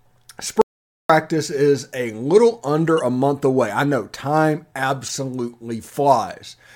spring practice is a little under a month away. I know time absolutely flies,